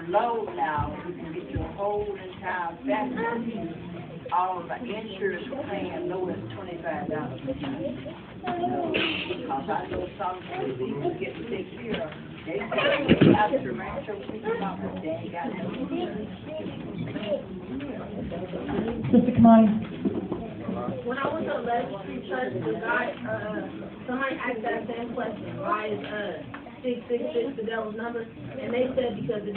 low now, you can get your whole entire family, all of the insurance plan low as twenty-five dollars. Because I know some people get sick here, Sister Kamai. When I was a lesbian church, God, uh, somebody asked that same question. Why is uh six six six the devil's number, and they said because the